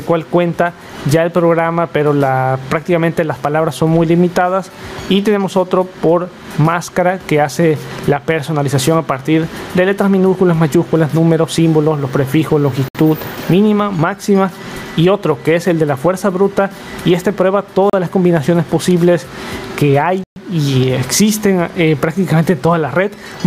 cual cuenta ya el programa, pero prácticamente las palabras son muy limitadas. Y tenemos otro por máscara que hace la personalización a partir de letras minúsculas, mayúsculas, números, símbolos, los prefijos, longitud mínima, máxima y otro que es el de la fuerza bruta y este prueba todas las combinaciones posibles que hay y existen eh, prácticamente toda la red.